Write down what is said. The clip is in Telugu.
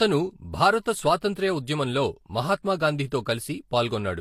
అతను భారత స్వాతంత్ర్య ఉద్యమంలో మహాత్మా గాంధీతో కలిసి పాల్గొన్నాడు.